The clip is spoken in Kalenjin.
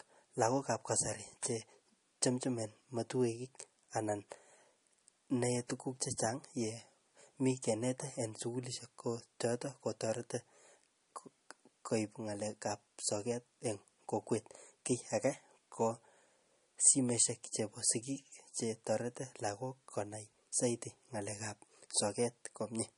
ap kasari che chumchumen matuek anan, nae tuguk chechang' ye mi kenet en sukulishek. Ko chotok kotoreti koip ng'alek ap soket eng kokwet. Kiy age ko simeshek chebo sigik che toreti lagok konai saidi ng'alek ap soket komyee